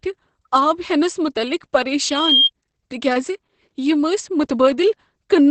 آب ہٮ۪نس متعلق پریشان تكیازِ یِم ٲسۍ متبادِل كنٛنہٕ